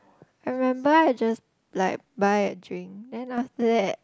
I remember I just like buy a drink then after that